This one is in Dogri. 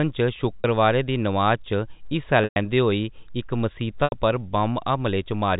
च शुक्करबारै दी नमाज च हिस्सा लैंदे होई इक मसीता पर बम हमले च मारी